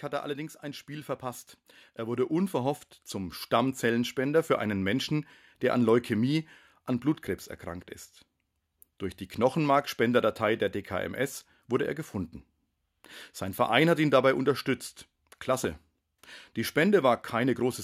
hat er allerdings ein Spiel verpasst. Er wurde unverhofft zum Stammzellenspender für einen Menschen, der an Leukämie, an Blutkrebs erkrankt ist. Durch die Knochenmarkspenderdatei der DKMS wurde er gefunden. Sein Verein hat ihn dabei unterstützt. Klasse, die Spende war keine große